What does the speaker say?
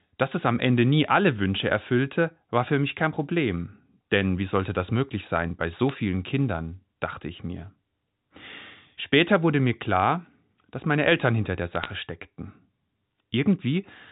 Dass es am Ende nie alle Wünsche erfüllte, war für mich kein Problem. Denn wie sollte das möglich sein bei so vielen Kindern, dachte ich mir. Später wurde mir klar, dass meine Eltern hinter der Sache steckten. Irgendwie